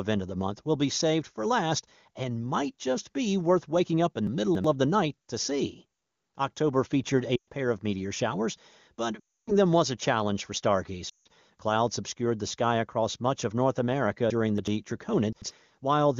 event of the month will be saved for last and might just be worth waking up in the middle of the night to see. October featured a pair of meteor showers, but them was a challenge for stargazers. Clouds obscured the sky across much of North America during the Draconids, while